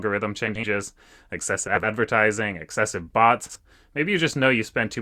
algorithm changes, excessive advertising, excessive bots. Maybe you just know you spend too